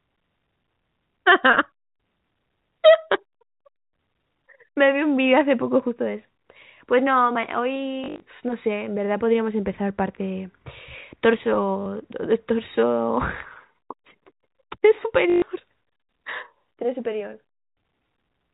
Me vi un vídeo hace poco justo de eso. Pues no, ma- hoy, pf, no sé, en verdad podríamos empezar parte torso, to- torso tres superior. tres superior.